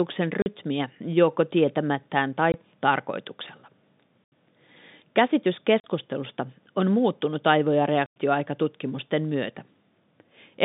rytmiä joko tietämättään tai tarkoituksella. Käsitys keskustelusta on muuttunut aivo- ja reaktioaikatutkimusten myötä.